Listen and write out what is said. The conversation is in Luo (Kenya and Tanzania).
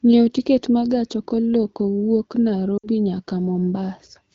ng'iew tiket maa gach okolokowuok nairobi nyaka mombasa